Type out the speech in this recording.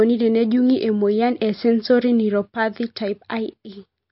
tenejungi emoyian e sensory neuropathy type IE?